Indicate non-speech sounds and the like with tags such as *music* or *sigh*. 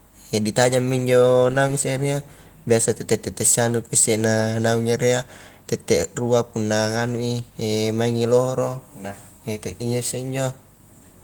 *hesitation* ditajangmi injo naung isse erea, biasa tette-tette sianupi isse na naung erea, tette rua punna nganui *hesitation* maingi lohoro na iyasse injo,